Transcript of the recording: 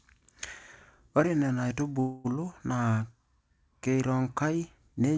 Ore Nna aitubului naa keironkai,